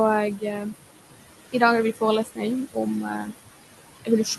Og i dag hadde vi forelesning om evolusjon.